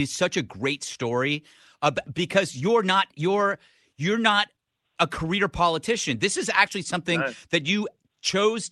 is such a great story because you're not you're you're not a career politician. This is actually something that you chose